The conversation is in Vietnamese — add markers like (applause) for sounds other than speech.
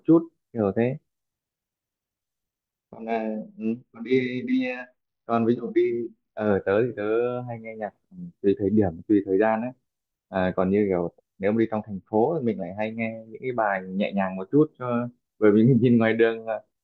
chút kiểu thế còn à, ừ, còn đi đi à, còn ví dụ đi ở tớ thì tớ hay nghe nhạc ừ, tùy thời điểm tùy thời gian ấy à, còn như kiểu nếu mà đi trong thành phố thì mình lại hay nghe những cái bài nhẹ nhàng một chút cho bởi vì (laughs) mình nhìn ngoài đường là